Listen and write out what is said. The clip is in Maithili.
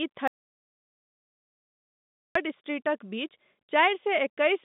ई थर्ड स्ट्रीटक बीच चारि सए एकैस